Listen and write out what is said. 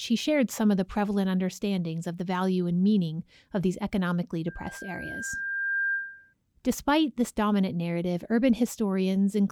she shared some of the prevalent understandings of the value and meaning of these economically depressed areas. Despite this dominant narrative, urban historians,